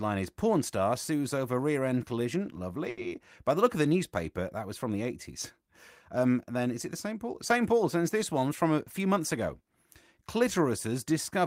headline is Porn Star Sues Over Rear End Collision. Lovely. By the look of the newspaper, that was from the 80s. Um, then is it the same Paul? Same Paul sends this one from a few months ago. Clitorises discovered